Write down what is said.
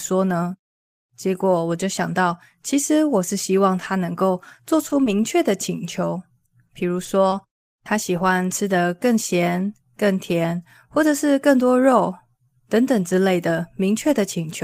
说呢？结果我就想到，其实我是希望他能够做出明确的请求，比如说他喜欢吃的更咸、更甜，或者是更多肉等等之类的明确的请